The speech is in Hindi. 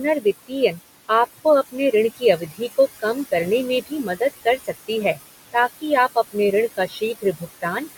पुनर्वित्तीयन आपको अपने ऋण की अवधि को कम करने में भी मदद कर सकती है, ताकि आप अपने ऋण का शीघ्र भुगतान